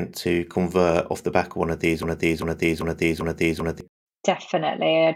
to convert off the back of one of these Definitely, I'd